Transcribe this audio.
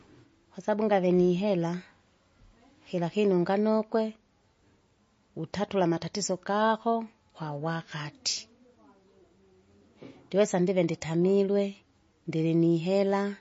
kwasabu ngave nihera, hilakini unganokwe, utatula amatatizo gako, kwawakati, ndiwesa ndive nditamirwe, ndirinilela,